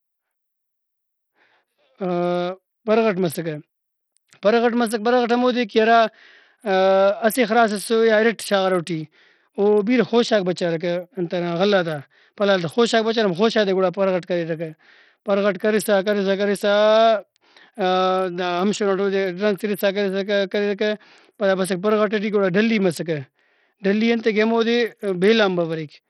پرغٹ مسکہ پرغٹ مسک پرغٹ ہمودے کہ ہرا اسہ خراس ئس یا اِرٹ شاغارہ اوٹی و بیرہ خوشہ غاک بچارکہ انتاک غلہ غاتا پلال تا خوشہ غاک بچارہ ہمو خوشہ غاتے گڑا پرغٹ کریرکہ پرغٹ کرسا کرسا کرسا دا ہم شون اٹ اودے ڈرنک ترسا کرسا کریرکہ پدا بسکہ پرغٹ ٹی گڑا ڈھلی مسکہ ڈھلی انتکہ ہمودے بیل آن با بریک